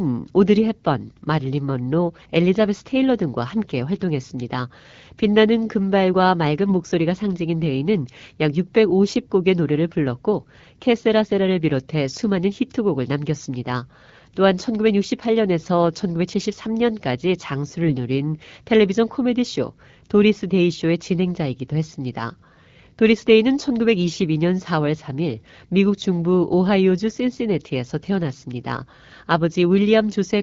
오드리 헵번, 마릴린 먼로, 엘리자베스 테일러 등과 함께 활동했습니다. 빛나는 금발과 맑은 목소리가 상징인 데이는 약 650곡의 노래를 불렀고 캐세라세라를 비롯해 수많은 히트곡을 남겼습니다. 또한 1968년에서 1973년까지 장수를 누린 텔레비전 코미디 쇼 도리스 데이 쇼의 진행자이기도 했습니다. 도리스 데이는 1922년 4월 3일 미국 중부 오하이오주 센시네티에서 태어났습니다. 아버지 윌리엄 조세